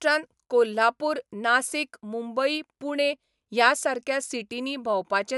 कोल्हापूर, नासीक, मुंबई, पुणे, ह्या सारक्या सिटीनी भोंवपाचें